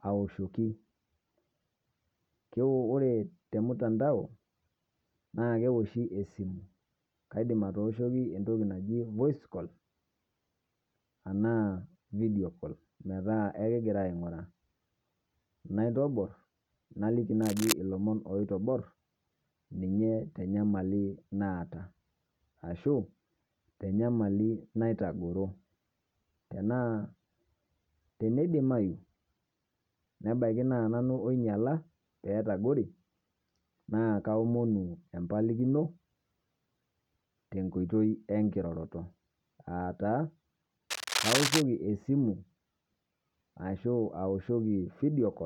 aoshoki ake. Ore te mtandao naa keoshii esimu kaidiim atooshoki entokii najii voice call ana video call metaa ekigira aing'oraa naitoboor naliiki najii olomoon loitoboor ninye te nyamali naata ashuu te nyamali neitagoro. Tana tenedimayu nebaaki naa nanu enyala pee itagore naa kaomoon empalikino te nkotoi enkiroroto aata kaoshoki esimu ashu aoshoki video call